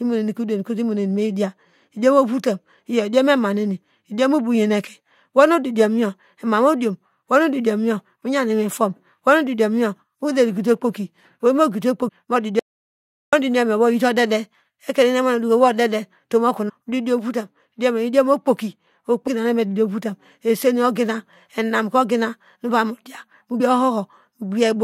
Memeke inum emmyi diya idiom votam iyo idiom ema neni idiom oboyen ekein wono idiona emu wo odiom odi diomyo oyan iwintom odidiomyo okroderi gidi okpoki owei mogidi okpoki modi odidiom yo wo oyite odede ekeinneni emowo medoko wo odede idiom votan yinu diom okpoki owei modidiom you esika ogina enam ka ogina mogbiye